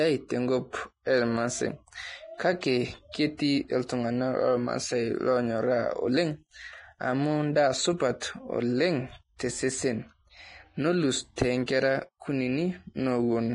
siai tenkop elmaasae, kake ketii iltung'anak lolmaasai lonyorraa oleng' amu ndaa supat oleng' tesesen, nelus toonkera kunini newuon